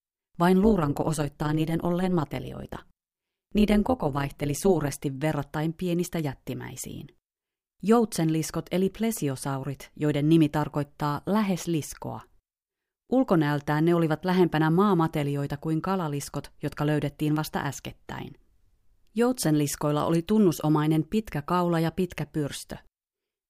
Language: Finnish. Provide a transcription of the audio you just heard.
Vain luuranko osoittaa niiden olleen matelioita. Niiden koko vaihteli suuresti verrattain pienistä jättimäisiin. Joutsenliskot eli plesiosaurit, joiden nimi tarkoittaa lähes liskoa. Ulkonäöltään ne olivat lähempänä maamatelijoita kuin kalaliskot, jotka löydettiin vasta äskettäin. Joutsenliskoilla oli tunnusomainen pitkä kaula ja pitkä pyrstö.